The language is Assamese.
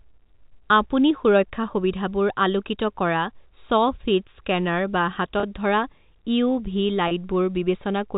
আপুনি সুৰক্ষা সুবিধাবোৰ আলোকিত কৰা স্ব ফিড স্কেনাৰ বা হাতত ধৰা ইউ ভি লাইটবোৰ বিবেচনা